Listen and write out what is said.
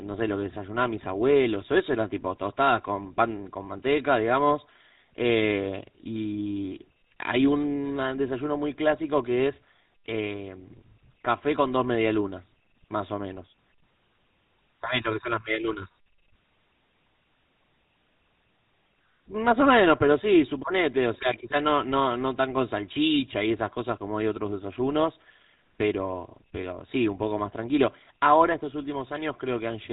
no sé, lo que desayunaban mis abuelos o eso eran tipo tostadas con pan, con manteca, digamos. Eh, y hay un desayuno muy clásico que es eh, café con dos medialunas, más o menos. ¿Sabes lo que son las medialunas? Más o menos, pero sí, suponete, o sea, quizás no, no, no tan con salchicha y esas cosas como hay otros desayunos, pero, pero sí, un poco más tranquilo. Ahora, estos últimos años, creo que han